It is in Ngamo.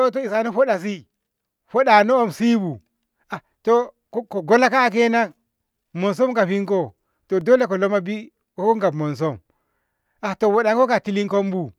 isano hoɗasi, hoɗanssibu to ko gola ka'a kenan monsum gafinko to dole ko loma bii kogaha monsum ah to hoɗanko ga tilinnkonbu